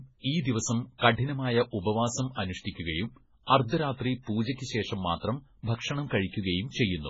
ഈ ദിവസം കഠിനമായ ഉപവാസം അനുഷ്ഠിക്കുകയും അർദ്ധരാത്രി പൂജയ്ക്ക് ശേഷം മാത്രം ഭക്ഷണം കഴിക്കുകയും ചെയ്യുന്നു.